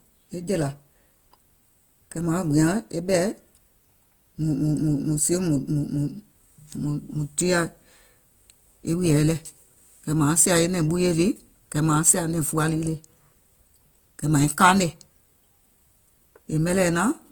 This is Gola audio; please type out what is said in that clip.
e jèlà, kɛ̀ mȧaŋ gbìȧŋ e ɓɛ̀ɛ mùŋ tieɛ̀, e wùìyè lii, kɛ̀ mȧaŋ sìà e nɛ̀ŋ ɓuuyè lii kɛ̀ mȧaŋ sìà e nɛ̀ŋ fua lii le, kɛ̀ mȧiŋ kaanè, è mɛlɛ̀ɛ̀ naàŋ